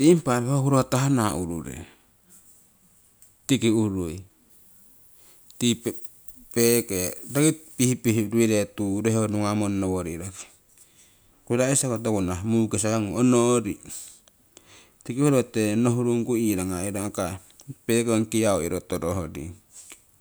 Ti impa roki ho hurotahan urure tiki urui' tiki peke roki pihpih uruire tuu uruhe ho nugamong. noworiroki. kuraisako tokunah mukisangung onorih tiki hurotemmo nohurungku irangaire akai pekong. kiau iro torohoring